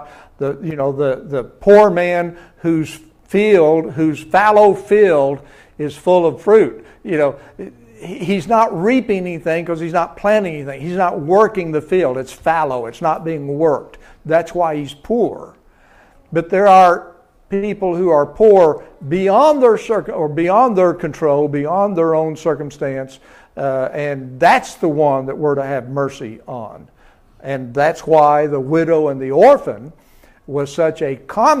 the, you know, the, the poor man whose field, whose fallow field is full of fruit. You know, he's not reaping anything because he's not planting anything. He's not working the field. It's fallow. It's not being worked. That's why he's poor. But there are people who are poor beyond their circ- or beyond their control, beyond their own circumstance, uh, and that's the one that we're to have mercy on. And that's why the widow and the orphan was such a common